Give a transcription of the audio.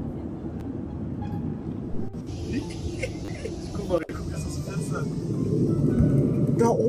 guck mal, guck erst aus dem Fenster. Da, oh